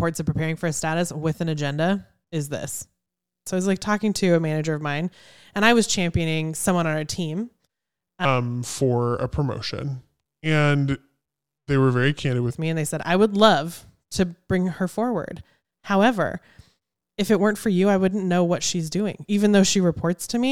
importance of preparing for a status with an agenda is this. So I was like talking to a manager of mine, and I was championing someone on our team um, for a promotion. And they were very candid with me and they said, I would love to bring her forward. However, if it weren't for you, I wouldn't know what she's doing. Even though she reports to me,